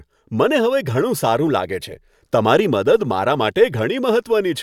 મને હવે ઘણું સારું લાગે છે. તમારી મદદ મારા માટે ઘણી મહત્વની